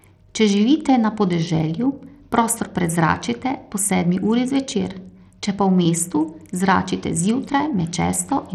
Če živite na podeželju, prostor prezračite po sedmi uri zvečer, če pa v mestu, zračite zjutraj med šesto